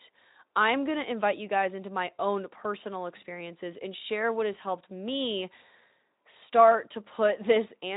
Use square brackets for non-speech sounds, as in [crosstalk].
I'm going to invite you guys into my own personal experiences and share what has helped me start to put [laughs] this